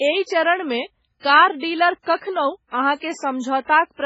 एहि चरणमे, car dealer कखनहु, अहाँकेँ समझौताक